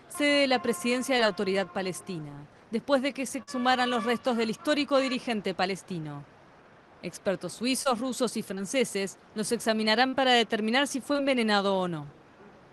sede de la presidencia de la autoridad palestina, después de que se exhumaran los restos del histórico dirigente palestino. Expertos suizos, rusos y franceses los examinarán para determinar si fue envenenado o no.